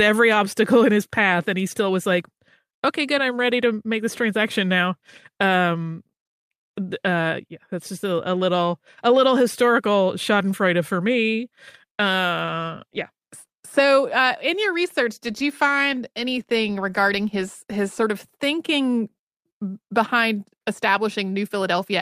every obstacle in his path and he still was like okay good i'm ready to make this transaction now um uh yeah that's just a, a little a little historical schadenfreude for me uh yeah so uh in your research did you find anything regarding his his sort of thinking behind establishing new philadelphia